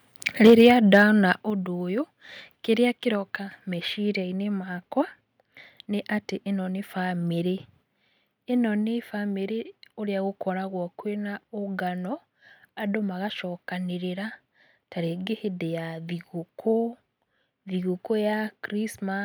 Rĩrĩa ndona ũndũ ũyũ, kĩrĩa kĩroka meciria-inĩ makwa, nĩ atĩ ĩno nĩ bamĩrĩ. Ĩno nĩ bamĩrĩ ũrĩa gũkoragwo kwĩna ũngano, andũ magacokanĩrĩra ta rĩngĩ hĩndĩ ya thigũkũ, thigũkũ ya kiricimaci,